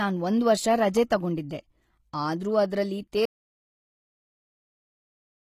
ನಾನ್ ಒಂದ್ವರ್ಷ ರಜೆ ತಗೊಂಡಿದ್ದೆ, ಆದ್ರೂ ಅದ್ರಲ್ಲಿ ತೇರ್ಗಡೆ